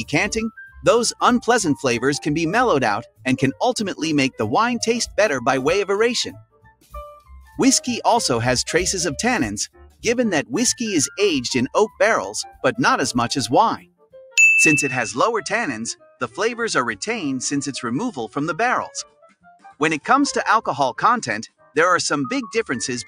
decanting, those unpleasant flavors can be mellowed out and can ultimately make the wine taste better by way of aeration. Whiskey also has traces of tannins, given that whiskey is aged in oak barrels but not as much as wine. Since it has lower tannins, the flavors are retained since its removal from the barrels. When it comes to alcohol content, there are some big differences